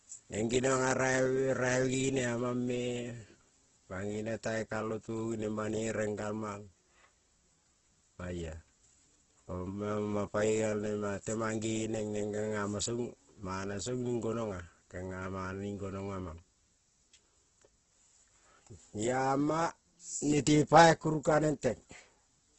neng gening-a raive, raive gene amangme mang-geneng taekalong tongi neng banoi ieng-gal mang, oia tem-mang geneng neng gengama song mana song ning gonong-a genga mana ning gonong amang i-ama nete pai kurung ka-neng teng.